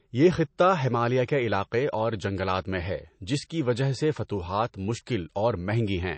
یہ خطہ ہمالیہ کے علاقے اور جنگلات میں ہے جس کی وجہ سے فتوحات مشکل اور مہنگی ہیں۔